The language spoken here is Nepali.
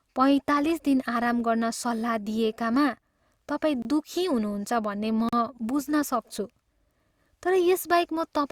पैँतालिस दिन आराम गर्न सल्लाह दिइएकामा तपाईँ दुःखी हुनुहुन्छ भन्ने म बुझ्न सक्छु। तर यसबाहेक म